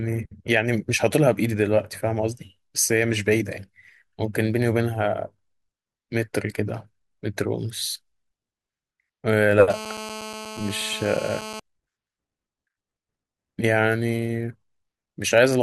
يعني مش هطولها بإيدي دلوقتي فاهم قصدي بس هي مش بعيدة يعني ممكن بيني وبينها متر كده متر ونص آه لا مش يعني مش عايز